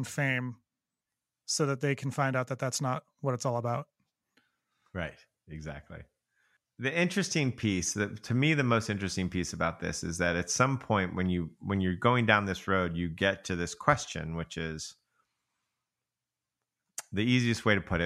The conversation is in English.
fame so that they can find out that that's not what it's all about. Right. Exactly. The interesting piece that to me the most interesting piece about this is that at some point when you when you're going down this road you get to this question which is the easiest way to put